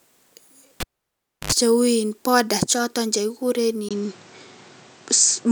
cheuu in powder choton chegigureen iin